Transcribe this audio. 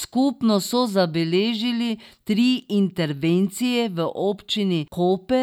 Skupno so zabeležili tri intervencije v občini Koper